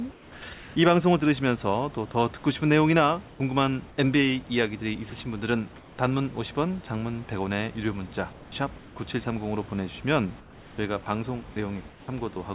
이 방송을 들으시면서 또 더 듣고 싶은 내용이나 궁금한 NBA 이야기들이 있으신 분들은 단문 50원, 장문 100원의 유료 문자 샵 9730으로 보내주시면 저희가 방송 내용에 참고도